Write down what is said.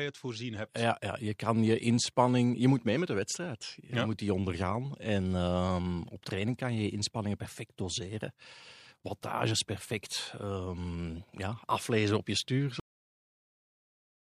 je het voorzien hebt. Ja, ja je kan je inspanning, je moet mee met de wedstrijd. Je moet die ondergaan en ehm, op training kan je je inspanningen perfect doseren. Wattages perfect ehm, ja, aflezen op je stuur, zal